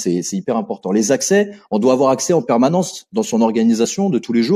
c'est hyper important. Les accès, on doit avoir accès en permanence dans son organisation de tous les jours